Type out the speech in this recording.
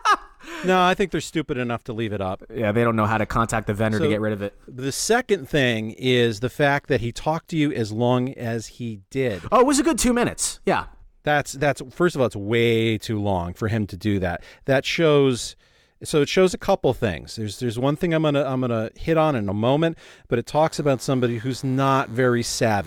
no, I think they're stupid enough to leave it up. Yeah, they don't know how to contact the vendor so to get rid of it. The second thing is the fact that he talked to you as long as he did. Oh, it was a good two minutes. Yeah. That's that's first of all, it's way too long for him to do that. That shows so it shows a couple things. There's there's one thing I'm gonna I'm gonna hit on in a moment, but it talks about somebody who's not very savvy.